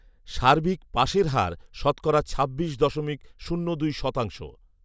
সার্বিক পাসের হার শতকরা ছাব্বিশ দশমিক শূন্য দুই শতাংশ